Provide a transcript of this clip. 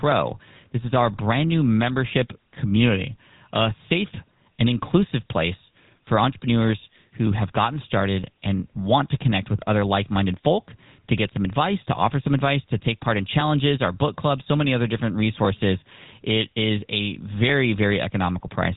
Pro, this is our brand new membership community, a safe and inclusive place for entrepreneurs who have gotten started and want to connect with other like minded folk to get some advice, to offer some advice, to take part in challenges, our book club, so many other different resources. It is a very, very economical price.